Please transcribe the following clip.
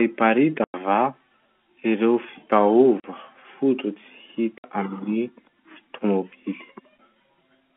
fariparita va ireo fitaova fototsy hita amin'ny tobily?